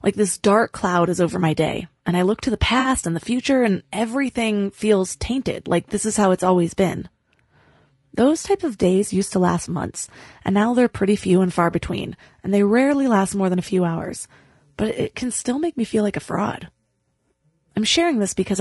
Like this dark cloud is over my day, and I look to the past and the future, and everything feels tainted, like this is how it's always been. Those type of days used to last months, and now they're pretty few and far between, and they rarely last more than a few hours. But it can still make me feel like a fraud. I'm sharing this because